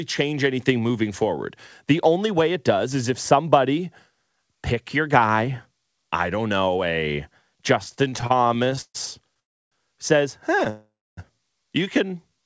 change anything moving forward? The only way it does is if somebody pick your guy, I don't know, a Justin Thomas says, "Huh, you can